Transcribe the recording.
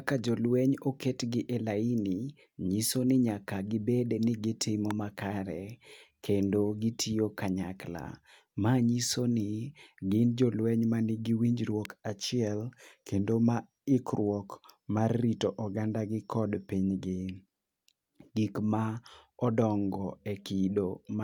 kaka jo lweny oket gi e laini ng'iso ni nyaka gi bed ni gi timo makare kendo gi tiyo kanyakla. Ma ng'iso ni gin jo lweny ma ni gi winjruok achiel kendo ma winjruok amr rito ogganda kod piny gi. Gik ma odongo e kido